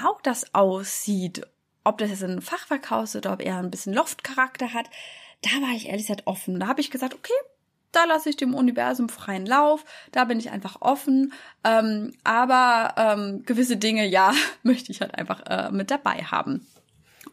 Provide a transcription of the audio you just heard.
das aussieht, ob das jetzt ein Fachverkauf ist oder ob er ein bisschen Loftcharakter hat, da war ich ehrlich gesagt offen. Da habe ich gesagt, okay, da lasse ich dem Universum freien Lauf, da bin ich einfach offen. Ähm, aber ähm, gewisse Dinge, ja, möchte ich halt einfach äh, mit dabei haben.